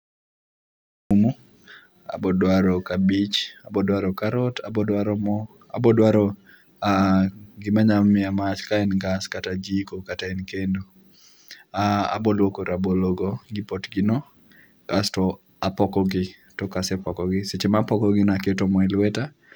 rabolo numu, abodwaro kabich, abodwaro karot, abodwaro mo, abodwaro a gima nya miya mach kata ka en gas kata jiko kata en kendo. Ah abolwoko rabolo go gi potgi no, kasto apokogi. Tok kasepokogi, seche mapokogino aketo mo e lweta